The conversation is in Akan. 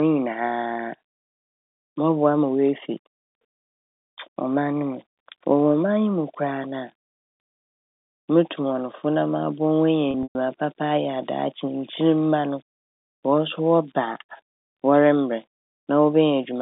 nyinaa mɔboa ma woefi ɔman yi mu. Wɔwɔ ɔman yi mu koraa mpo a motu hɔn fo na maboa hɔn na woenya ndwuma papa ayɛ a daakye nkyirmba no hɔn so wɔba a wɔremmbrɛ na woebenya edwuma